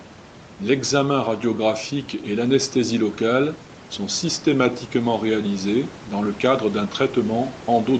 L'examen radiographique et l'anesthésie locale sont systématiquement réalisés dans le cadre d'un traitement